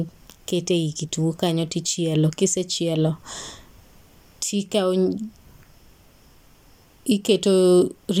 iketo ei kitungu kanyo to ichielo. Kisechielo, tikawo iketo